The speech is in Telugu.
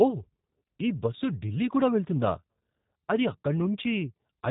ఓ! ఈ బస్సు ఢిల్లీ కూడా వెళ్తుందా? అది అక్కడి నుంచి